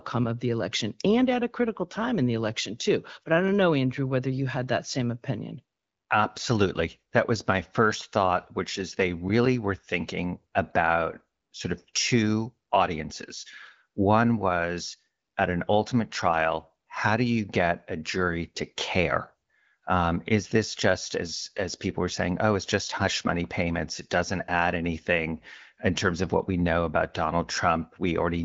outcome of the election election and at a critical time in the election, too. But I don't know, Andrew, whether you had that same opinion. Absolutely. That was my first thought, which is they really were thinking about sort of two audiences. One was at an ultimate trial, how do you get a jury to care? Um, is this just as as people were saying? Oh, it's just hush money payments. It doesn't add anything in terms of what we know about Donald Trump, we already